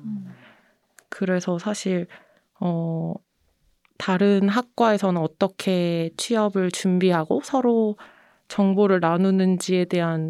음. 그래서 사실 어, 다른 학과에서는 어떻게 취업을 준비하고 서로 정보를 나누는지에 대한